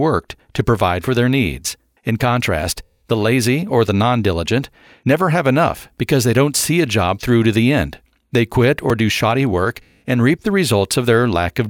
worked to provide for their needs. In contrast, the lazy or the non diligent never have enough because they don't see a job through to the end. They quit or do shoddy work and reap the results of their lack of